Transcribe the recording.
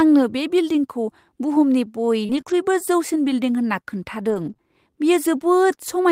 आंनो बे बिल्डिंखौ बुहुमनि बयनिख्रुइबो जौसिन बिल्दिं होन्ना खोन्थादों। बेयो जोबोद